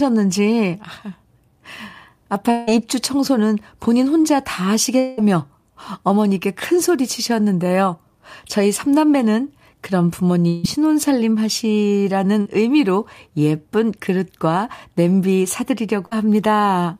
신나셨는지. 아파트 입주 청소는 본인 혼자 다 하시겠다며 어머니께 큰 소리 치셨는데요. 저희 3남매는 그런 부모님 신혼살림 하시라는 의미로 예쁜 그릇과 냄비 사드리려고 합니다.